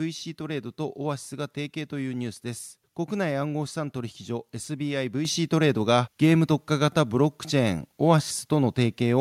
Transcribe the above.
トレードとオアシスが提携というニュースです。国内暗号資産取引所 SBIVC トレードがゲーム特化型ブロックチェーンオアシスとの提携